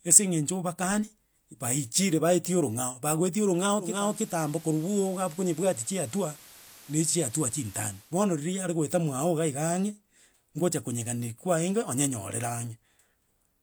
Ase eng'encho obakani, baichire baetie orong'ao, bagoeti orong'ao kitambo korwu bwogo iga abwo konyebwati chiatua, na echiatua chintambe. Bono riria yaregoeta mwago iga iga ang'e, ngocha konyeg'anereria kwarenge, onyenyorere ang'e.